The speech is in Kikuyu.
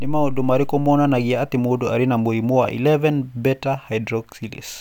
Nĩ maũndũ marĩkũ monanagia atĩ mũndũ arĩ na mũrimũ wa 11 beta hydroxylase?